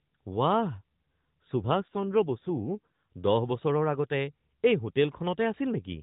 ৱাহ! সুভাষ চন্দ্ৰ বসুও ১০ বছৰৰ আগতে এই হোটেলখনতে আছিল নেকি?